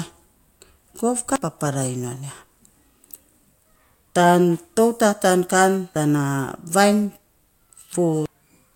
Gov kan paparaa iny non ya, tan tou tataan kan tana vainy fo